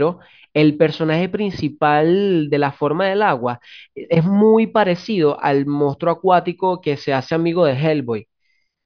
el personaje principal de la forma del agua e, es muy parecido al monstruo acuático que se hace amigo de Hellboy.